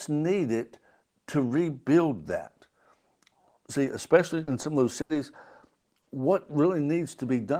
needed to rebuild that? See, especially in some of those cities, what really needs to be done